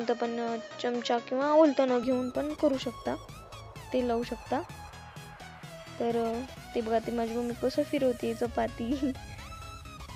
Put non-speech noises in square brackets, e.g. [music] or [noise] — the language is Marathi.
पण चमचा किंवा ओलतानं घेऊन पण करू शकता ते लावू शकता तर ते बघा ते माझी मम्मी कसं फिरवते चपाती [laughs]